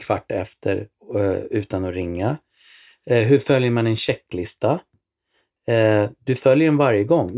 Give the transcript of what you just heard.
kvart efter eh, utan att ringa. Eh, hur följer man en checklista? Eh, du följer den varje gång.